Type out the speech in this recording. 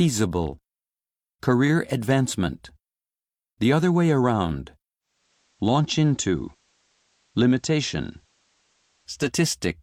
feasible, career advancement, the other way around, launch into, limitation, statistic,